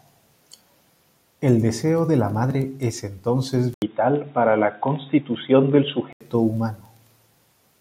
El deseo de la madre es entonces vital para la constitución del sujeto humano.